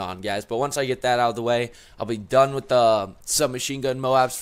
on, guys. But once I get that out of the way, I'll be done with the submachine gun Moabs